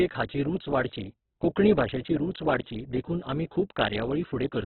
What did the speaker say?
हाची रुच वाडची, कोंकणी भाशेची रुच वाडची देखून आमी खूब कार्यावळी फुडें करतले.